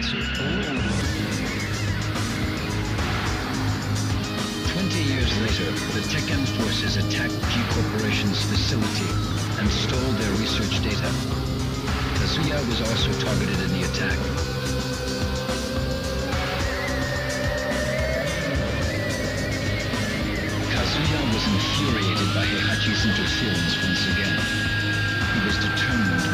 Twenty years later, the Tekken forces attacked G Corporation's facility and stole their research data. Kazuya was also targeted in the attack. Kazuya was infuriated.